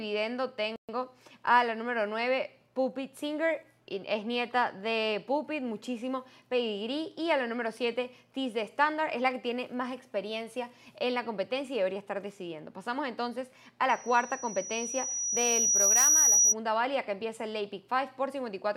dividendo, tengo a la número 9, Puppet Singer es nieta de Pupit, muchísimo pedigrí. Y a la número 7, Tis de Standard, es la que tiene más experiencia en la competencia y debería estar decidiendo. Pasamos entonces a la cuarta competencia del programa, a la segunda válida que empieza el la 5 por 54